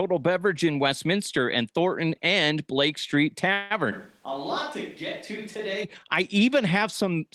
Total Beverage in Westminster, and Thornton and Blake Street Tavern. A lot to get to today. I even have some